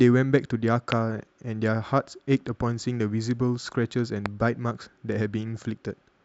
they went back to their car and their hearts ached upon seeing the visible scratches and bite marks that had been inflicted